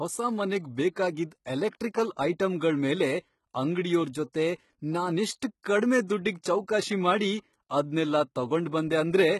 ಹೊಸ ಮನೆಗ್ ಬೇಕಾಗಿದ್ ಎಲೆಕ್ಟ್ರಿಕಲ್ ಐಟಮ್ಗಳ್ಮೇಲೆ ಅಂಗ್ಡಿಯೋರ್ ಜೊತೆ ನಾನೆಷ್ಟ್ ಕಡ್ಮೆ ದುಡ್ಡಿಗ್ ಚೌಕಾಶಿ ಮಾಡಿ ಅದ್ನೆಲ್ಲ ತಗೊಂಡ್ಬಂದೆ ಅಂದ್ರೆ